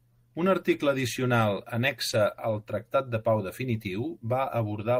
Un article addicional annexa al Tractat de Pau definitiu, va abordar